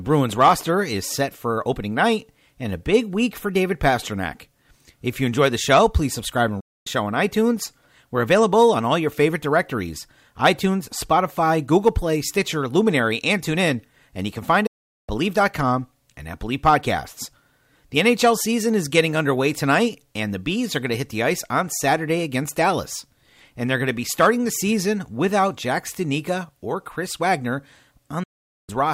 Bruins roster is set for opening night and a big week for David Pastrnak. If you enjoy the show, please subscribe and show on iTunes. We're available on all your favorite directories iTunes, Spotify, Google Play, Stitcher, Luminary, and TuneIn. And you can find Bleav.com and at Bleav Podcasts. The NHL season is getting underway tonight, and the Bees are going to hit the ice on Saturday against Dallas and they're going to be starting the season without Jack Studnicka or Chris Wagner on